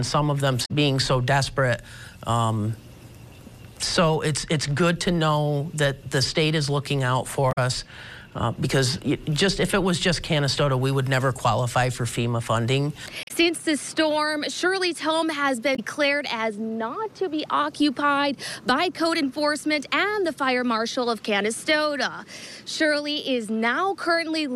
some of them being so desperate um, so it's it's good to know that the state is looking out for us. Uh, because just if it was just Canastota, we would never qualify for FEMA funding. Since the storm, Shirley's home has been declared as not to be occupied by code enforcement and the fire marshal of Canastota. Shirley is now currently